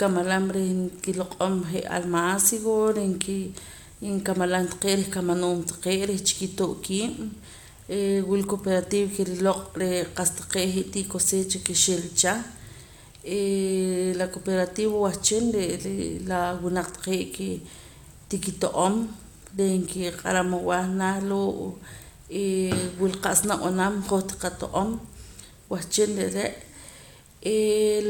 nkikamalam reh nkiloq'om je' almacigo reh nki nkamalam taqee' reh kamanoon taqee' reh chikitoo' kiib' eeh wula cooperativa ke riloq' ree' qa'sa taqee' je'tii cosecha ke xilicha hee la cooperativa wahchin re' ree' la wunaq taqee' ke tikito'om reh nkiq'aram awah nah loo' wul qa'sa nab'anam hoj tiqato'om wahchin re' re' hee